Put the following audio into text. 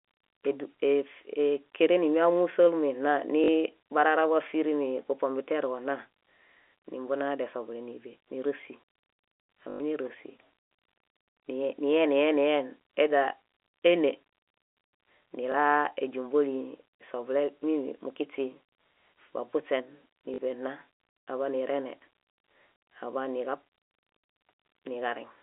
édu- é- ékereni míamusalmi nna nii bararaḃo áfirimi, kupombiteruġo nna, nímbuna desoḃule níḃe nírosi. Ámiñarosi nien, nien, nien eźa éne nilaa éźumboli, eso- mimi mukiśi, bapuśen níḃe nna. Aḃanirene, aḃaniġab niġareŋ